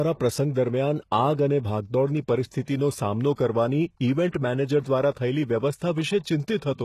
પ્રસંગ દરમિયાન આગ અને ભાગદોડની પરિસ્થિતિનો સામનો કરવાની ઇવેન્ટ મેનેજર દ્વારા થયેલી વ્યવસ્થા વિશે ચિંતિત હતો.